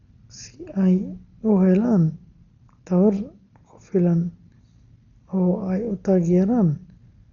si ay u helaan tamar ku filan oo ay u taageeraan